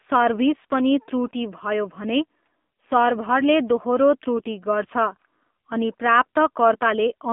service पनि त्रुटि भयो भने, सर्भरले दोहोरो त्रुटि गर्छ, अनि प्राप्तकर्ताले